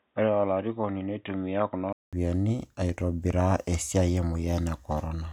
Ore olarikoni neitumia kuna ropiyiani aitobiraa esiai emoyian e Corona